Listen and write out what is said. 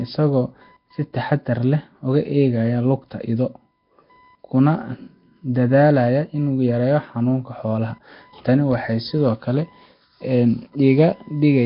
isagoo si taxadar leh u eegaya lugta ido, kuna dadaalaya in uu yareeyo xanuunka xoolaha. Tani waxay sidoo kale iga